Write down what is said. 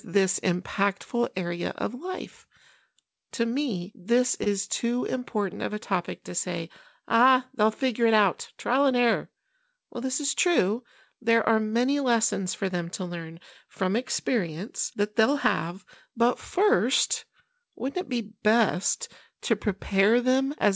this impactful area of life. To me, this is too important of a topic to say, ah, they'll figure it out, trial and error. Well, this is true. There are many lessons for them to learn from experience that they'll have, but first, wouldn't it be best to prepare them as